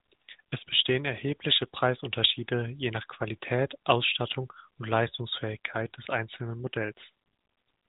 Es bestehen erhebliche Preisunterschiede je nach Qualität, Ausstattung und Leistungsfähigkeit des einzelnen Modells.